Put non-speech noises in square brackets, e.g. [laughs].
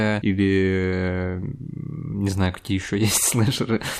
или не знаю, какие еще [laughs] есть слэшеры.